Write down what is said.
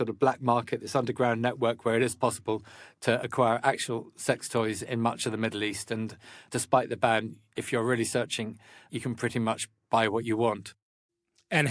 sort of black market, this underground network where it is possible to acquire actual sex toys in much of the Middle East. And despite the ban, if you're really searching, you can pretty much buy what you want. And